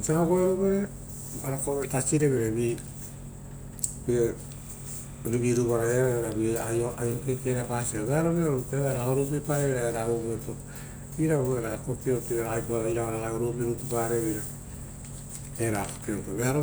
vosia ogoerovera ra viaia re tasirevere viruvariaare ora via aio kekerapasa. Vearovira rutu eva ia oaia ragai oruopie pareverera era ovuveoto, eravu era kokioto ira raga oruopie rutu pareveira era kokioto, vearovira